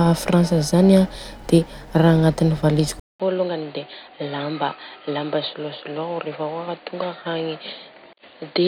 frantsa zany an de ra agnatiny i valizoko akô lôngany de lamba, lamba soloasoloako rehefa akagny, de